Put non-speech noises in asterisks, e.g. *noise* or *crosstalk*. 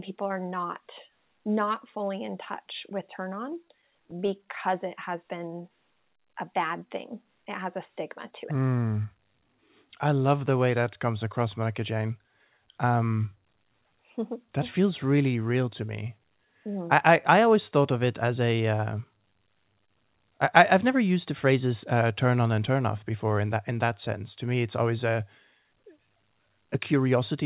people are not not fully in touch with turn on because it has been a bad thing. It has a stigma to it. Mm. I love the way that comes across, Monica Jayne. Um, *laughs* that feels really real to me. Mm. I, I, I, always thought of it as a. Uh, I, I've never used the phrases uh, "turn on" and "turn off" before in that in that sense. To me, it's always a a curiosity